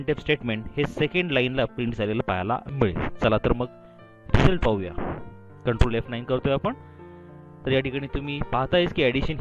प्रिंटेप statement हे second लाईनला print झालेलं पाहायला मिळेल चला तर मग रिझल्ट पाहूया कंट्रोल एफ नाईन करतोय आपण तर या ठिकाणी तुम्ही पाहतायच की ॲडिशन